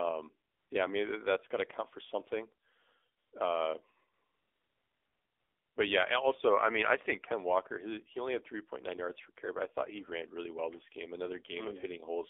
um, yeah, I mean, that's got to count for something. Uh, but yeah, also, I mean, I think Ken Walker, his, he only had 3.9 yards per carry, but I thought he ran really well this game. Another game mm. of hitting holes